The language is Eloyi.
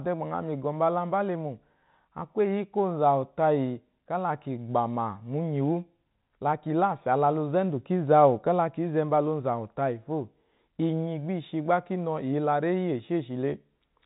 dɛɛ gbà ŋɔ̀ yi mu ìgɔ̀ mbala mbá le mò. A kwu éyi yí káa onzu àwù tayì kála kì gbàmà múnyiwú. La ki láfyà la lunzɛ úndù kí zɛ awù kála kí zɛ àwù kála kí zɛ mbala onzu àwù tayì fô. Inyi gbá i shi gbá kí nɔ ìyelaréyi íyì èshêshì le.